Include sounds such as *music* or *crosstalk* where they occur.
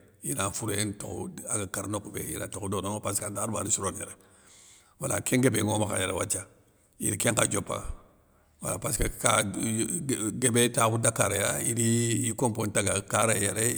ina fouré ntokho, aga kar nokhou bé, ina tokhe dononŋa, passkeu ante khar banesirone yéré, wala kén nguébé nŋo makha yéré wathia, ir kén nkha diopa, wa passkeu ka *hesitation* guébé takhou dakarou ya idi i kompo ntaga kara yéré